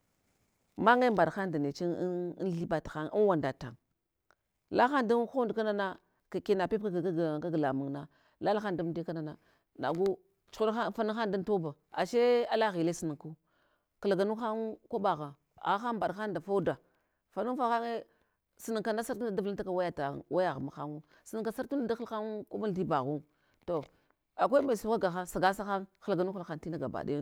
manage mɓaɗhan nda neche an thibathan an wanda tan lahan da hond kanana, keke napep kag kag lamung na, lalahan damdiya kanana, nagu churahan fanahang dan toba, ashe ala ghile sunuku, klagana han kwabagha, aghahan mɓaɗhan nda foda, fanafa hanye sunakana surunda da vuluntaka waya tan'ngu, wayagh mahanagu, sununka surtunda da hal han kwaɓa an thiba ghu. To akwai mai sauka gahan, sagasahan wahaganu wahan tina gabaɗayan